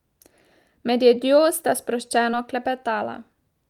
Med jedjo sta sproščeno klepetala.